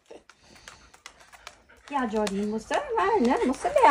Ja, Jordi, musst du mal, ne? Musst du